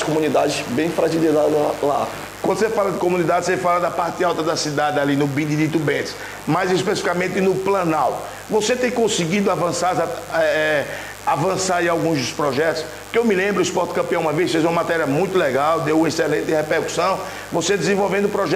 comunidades bem fragilizadas lá. Quando você fala de comunidade, você fala da parte alta da cidade, ali no Benedito Bentes, mais especificamente no Planalto. Você tem conseguido avançar é, avançar em alguns dos projetos. Que eu me lembro, o Esporte Campeão uma vez fez uma matéria muito legal, deu uma excelente repercussão. Você desenvolvendo projetos